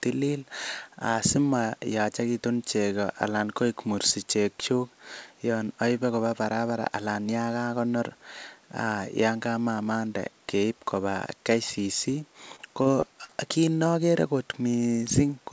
kotilil asimayachegitun chego anan koik mursi chekyuk yon oibe koba barabara anan yan kagonor, yan kamamande keib koba KCC. Ko kit ne ogere kot mising ko